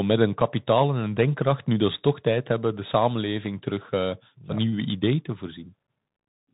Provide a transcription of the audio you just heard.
met een kapitaal en een denkkracht, nu dat dus ze toch tijd hebben, de samenleving terug uh, van ja. nieuwe ideeën te voorzien.